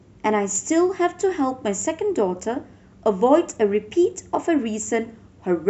and I still have to help my second daughter avoid a repeat of her recent